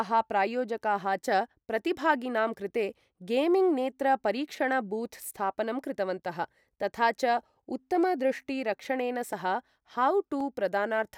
प्रायोजकाः च प्रतिभागिनां कृते गेमिंग नेत्र परीक्षण बूथ स्थापनं कृतवन्तः तथा च उत्तम दृष्टि रक्षणेन सह हाउ टू प्रदानार्थं